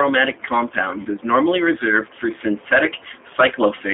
aromatic compounds is normally reserved for synthetic cyclophanes.